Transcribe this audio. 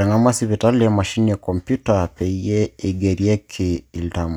Etang'amua sipitali emachini e kompyuta peyie igerieki iltamuoyia